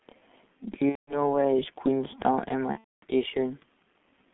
do where is Queenstown M R T Station